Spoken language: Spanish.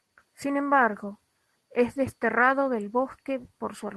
Sin embargo, es desterrado del bosque por su